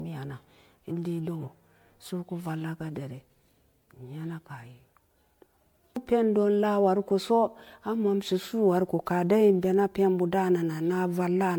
nan elie dogo su'uku valla kaderi nyenaka geen pendon laa warikoso a monasi su'u wariko kaden ebena penbu do'unna nan avallanan-nan